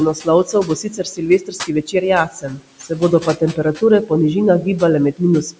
vremenoslovcev bo sicer silvestrski večer jasen, se bodo pa temperature po nižinah gibale med minus